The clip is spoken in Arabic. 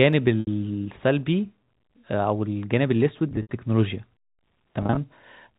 الجانب السلبي آه، او الجانب الاسود للتكنولوجيا تمام